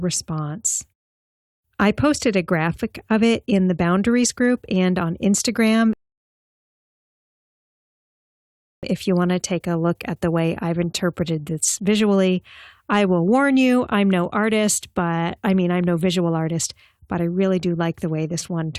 response. I posted a graphic of it in the Boundaries group and on Instagram if you want to take a look at the way I've interpreted this visually. I will warn you, I'm no artist, but I mean, I'm no visual artist, but I really do like the way this one